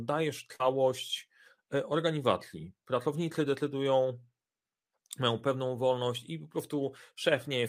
oddajesz całość e, organizacji. Pracownicy decydują, mają pewną wolność i po prostu szef nie jest